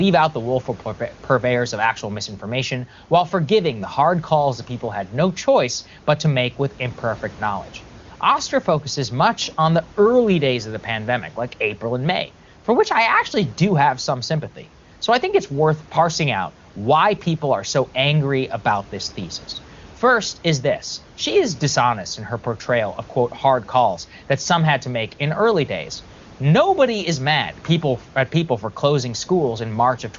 leave out the willful purveyors of actual misinformation while forgiving the hard calls that people had no choice but to make with imperfect knowledge. Oster focuses much on the early days of the pandemic, like April and May, for which I actually do have some sympathy. So I think it's worth parsing out why people are so angry about this thesis. First is this she is dishonest in her portrayal of, quote, hard calls that some had to make in early days. Nobody is mad people, at people for closing schools in March of